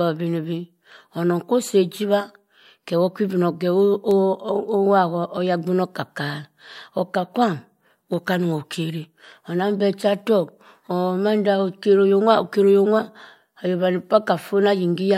obeni beh onung kwu usi ejibah keh wo owop oyagbin okah okakwam kam ochere onung beh uchu otokk, huh mandah okero oyok nwa okeroyok nwa ayobani maka fon nah yin keh